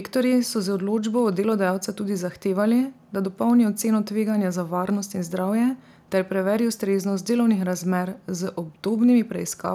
Inšpektorji so z odločbo od delodajalca tudi zahtevali, da dopolni oceno tveganja za varnost in zdravje ter preveri ustreznost delovnih razmer z obdobnimi preiskavami